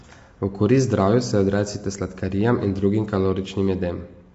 V korist zdravju se odrecite sladkarijam in drugim kaloričnim jedem.